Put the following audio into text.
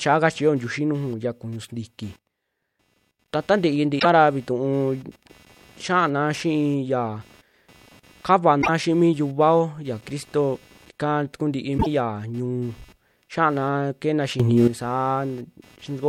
chaaka chiyo ntiuxi nuju ya kuñu sintiki, ta taa ntii, ntii ra vituu xiaana xii yaa, kavana xii mi yiuvao ya cristo ika takuntii yaa ñu'u xiaana keena xini ñu'un i'i saa xintiko